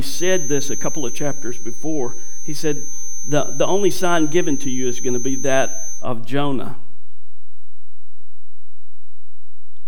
said this a couple of chapters before. He said, The, the only sign given to you is going to be that of Jonah.